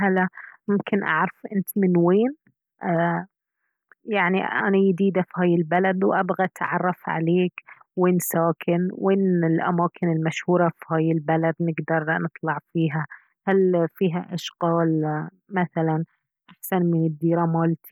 هلا ممكن اعرف انت من وين ايه يعني انا يديدة في هاي البلد وابغي اتعرف عليك وين ساكن وين الأماكن المشهورة في هاي البلد نقدر نطلع فيها هل فيها اشغال مثلا احسن من الديرة مالتي